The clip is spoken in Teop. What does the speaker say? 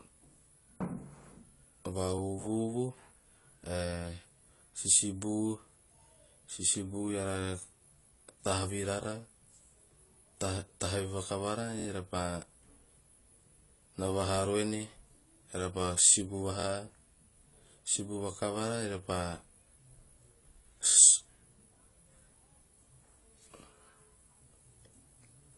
o va- uvuuvu ae sisibu, eara tahavi roara, tahavi vakavara eara repa nao vaaha ruene eara sibu vaaha, siibu vakavara repaa